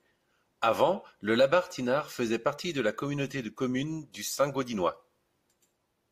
Avant le Labarthe-Inard faisait partie de la communauté de communes du Saint-Gaudinois.